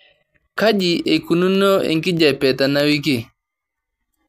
kaji eikununo enkijiape tenawiki